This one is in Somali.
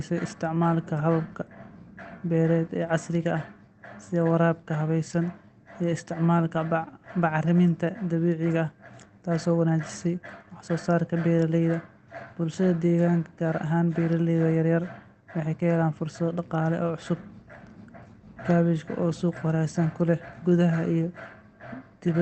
isticmalka hababka beeraley casriga ah si waraabka habeysan iyo isticmalka bacariminta dabiiciga ah taas oo wancajisey waxsosaarka beeraleyda. Bulshada degaanka gaar ahaan beeraleyda yaryar waxey kaheloaan fursadho daqaale oo cusub. Kabashka oo suuq qurahsan kuleh gudaha iyo dibada